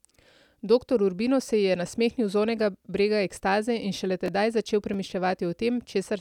Doktor Urbino se ji je nasmehnil z onega brega ekstaze in šele tedaj začel premišljevati o tem, česar